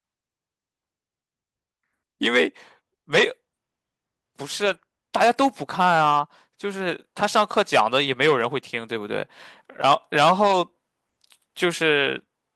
因为没有。不是大家都不看啊，就是他上课讲的也没有人会听，对不对？然后然后就是